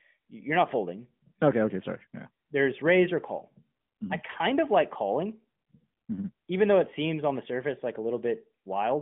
You're not folding. So okay. Okay. Sorry. Yeah. There's raise or call. Mm-hmm. I kind of like calling, mm-hmm. even though it seems on the surface like a little bit wild.